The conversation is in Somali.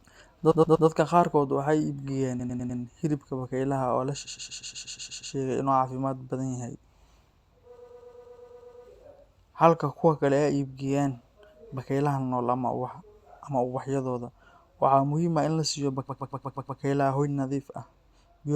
Dadka qaarkood waxay iibgeeyaan hilibka bakaylaha oo la sheegay inuu caafimaad badan yahay, halka kuwa kalena ay iib geeyaan bakaylaha nool ama ubaxyadooda. Waxaa muhiim ah in la siiyo bakaylaha hoy nadiif ah, biyo